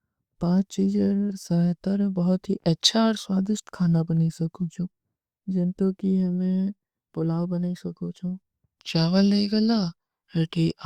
ପାଁଚୀଜର ସାହେତାର ବହୁତ ହୀ ଅଚ୍ଛା ଔର ସ୍ଵାଦିସ୍ଟ ଖାନା ବନୀ ସକୂଁଚୂ। ଜିନ୍ଟୋ କୀ ହମେଂ ପୁଲାଵ ବନୀ ସକୂଁଚୂ। ଚାଵଲ ନହୀଂ କରନା ହୈ କି